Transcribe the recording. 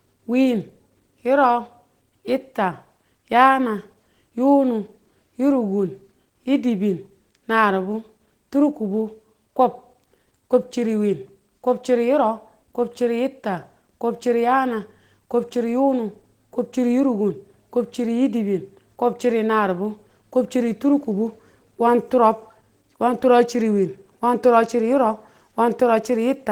win. yirau. yitta. yaanang. yunu. yurukuun. yidibin. naribu. turkubu. kub. kub chiri wiin. kub chiri yurau. kub chiri yitta. kub chiri yaana. kub chiri yunu. kub chiri yurukum. kub chiri yidibin. kub chiri naribu. kub chiri turukubu. wan turau. wan turau chiri wiin. wan turau chiri yurau. wan turau chiri yitta.